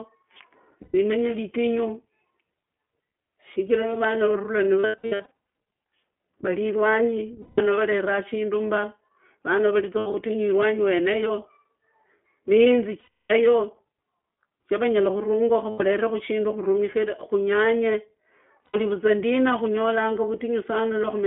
limenyi litinyu, shijira la vana vavula nevatsia, vavilwanyi vana vaveranga shindu mba, vana variza kurihnya irwanyi weneyo, miinzi chivulayo yavanyakurungwa kunyanye kurivuzwa ndina kunyolanga za vatingu sana